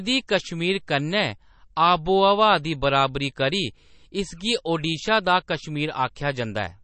एह्‌‌‌दी कश्मीर कन्नै आबो-हवा दी बराबरी करी इसगी ओडिशा दा कश्मीर आखेआ जंदा ऐ।